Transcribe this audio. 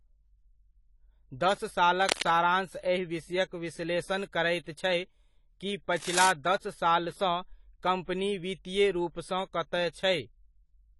दस सालक सारांश एहि विषयक विश्लेषण करैत छै, कि पछिला दस सालसँ कम्पनी वित्तीय रूपसँ कतय छै।